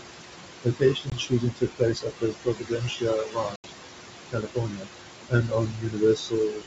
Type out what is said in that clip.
Location shooting took place at Providencia Ranch, California, and on Universal